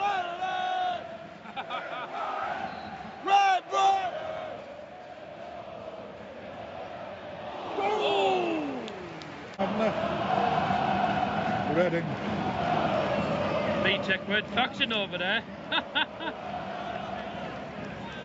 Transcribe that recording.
Reading. VTEC word faction over there.